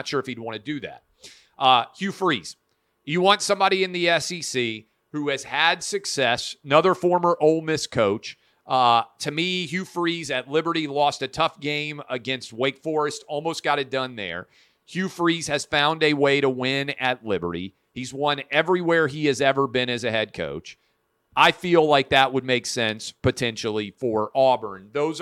sure if he'd want to do that. Uh, Hugh Freeze, you want somebody in the SEC who has had success, another former Ole Miss coach. Uh, to me, Hugh Freeze at Liberty lost a tough game against Wake Forest, almost got it done there. Hugh Freeze has found a way to win at Liberty. He's won everywhere he has ever been as a head coach. I feel like that would make sense potentially for Auburn. Those